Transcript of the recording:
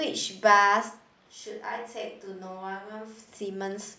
which bus should I take to Norwegian Seamen's